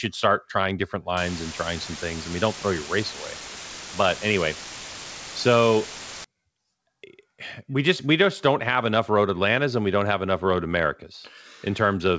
should start trying different lines and trying some things. I mean, don't throw your race away. But anyway, so we just we just don't have enough road Atlantas and we don't have enough road Americas in terms of